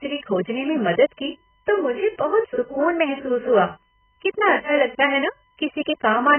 खोजने में मदद की, तो मुझे बहुत सुक़ून महसूस हुआ। कितना अच्छा लगता है न किसी के काम आना?